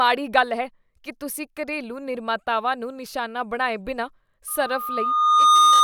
ਮਾੜੀ ਗੱਲ ਹੈ ਕੀ ਤੁਸੀਂ ਘਰੇਲੂ ਨਿਰਮਾਤਾਵਾਂ ਨੂੰ ਨਿਸ਼ਾਨਾ ਬਣਾਏ ਬਿਨਾਂ ਸਰਫ਼ ਲਈ ਇੱਕ ਨਵੀਂ